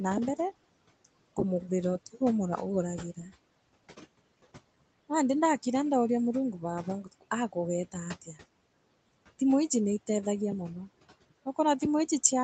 naa mbere kumugurira ootau umuguragira nandi ndakira ndoonia murungu baaba aa kugeta atia thimu iiji niitethagia mono nukwona thimu ijie chia